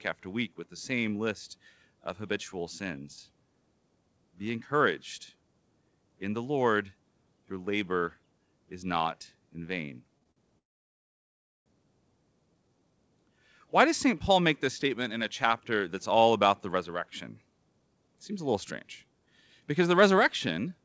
after week with the same list of habitual sins. Be encouraged. In the Lord, your labor is not in vain. Why does St. Paul make this statement in a chapter that's all about the resurrection? It seems a little strange. Because the resurrection